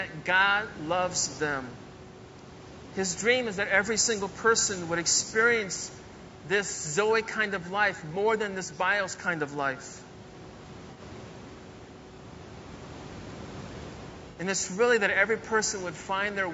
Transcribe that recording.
that God loves them. His dream is that every single person would experience this Zoe kind of life more than this Bios kind of life. And it's really that every person would find their